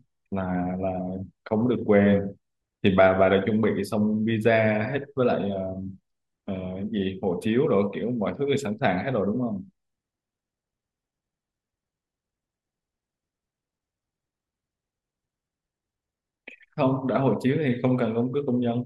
là là không được quên. Thì bà bà đã chuẩn bị xong visa hết với lại ờ, ờ, gì hộ chiếu rồi kiểu mọi thứ thì sẵn sàng hết rồi đúng không? Không, đã hộ chiếu thì không cần căn cước công dân.